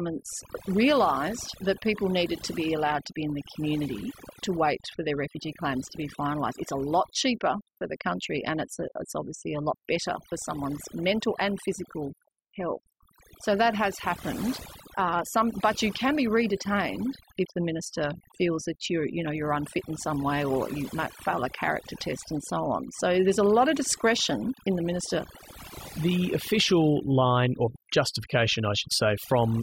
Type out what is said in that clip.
governments realised that people needed to be allowed to be in the community to wait for their refugee claims to be finalised. It's a lot cheaper for the country and it's, a, it's obviously a lot better for someone's mental and physical health. So that has happened. Uh, some, but you can be re-detained if the minister feels that you're, you know, you're unfit in some way, or you might fail a character test, and so on. So there's a lot of discretion in the minister the official line or justification, I should say, from